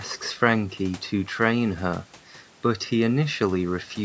asks Frankie to train her, but he initially